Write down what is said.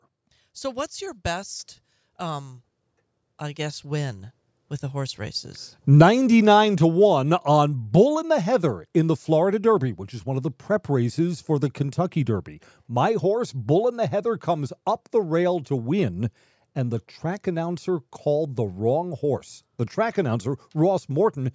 So, what's your best, um, I guess, win with the horse races? 99 to 1 on Bull in the Heather in the Florida Derby, which is one of the prep races for the Kentucky Derby. My horse, Bull in the Heather, comes up the rail to win and the track announcer called the wrong horse. The track announcer, Ross Morton,